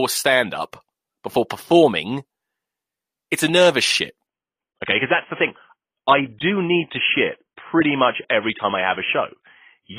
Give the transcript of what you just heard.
stand up, before performing, it's a nervous shit. Okay, because that's the thing. I do need to shit pretty much every time I have a show.